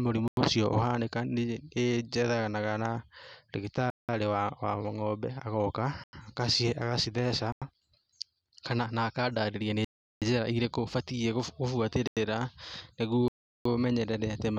mũrimũ ũcio ũhanĩke, nĩ njethanaga na ndagĩtarĩ wa ng'ombe agoka agacitheca kana na akandarĩria nĩ njĩra irĩkũ batie gũbuatĩrĩra nĩguo menyerere